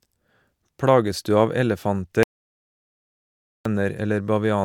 Plages du av elefanter hyener eller bavianer?